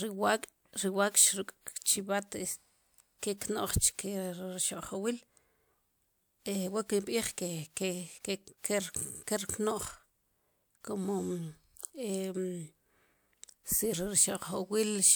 ri wak'ri wakx ruk'chib'at est kel kno'j chkij ri kxo'jwil wa kin b'ij ke ke kel kno'j kumu si ri rxo'jwil